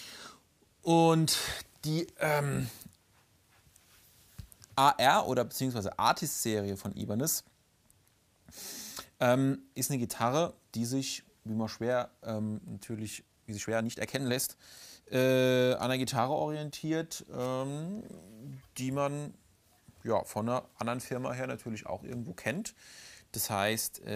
Und die ähm, AR oder beziehungsweise Artist-Serie von Ibanez ähm, ist eine Gitarre, die sich, wie man schwer ähm, natürlich, wie sich schwer nicht erkennen lässt, äh, an der Gitarre orientiert, ähm, die man ja, von einer anderen Firma her natürlich auch irgendwo kennt. Das heißt,